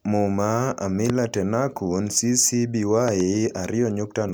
MUMA: Amila Tennakoon (CC BY 2.0)